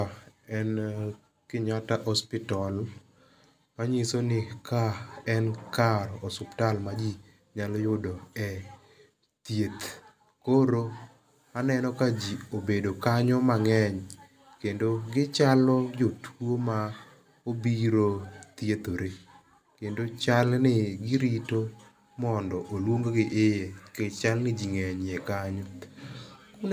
en Kenyatta Hospital manyiso ni ka en kar osiptal maji nyalo yudo e thieth koro aneno ka ji obedo kanyo mang'eny kendo gichalo jotuo ma obiro thiedhore kendo chal ni girito mondo oluong gi iye nikech chal ni ji ng'eny eiye kanyo.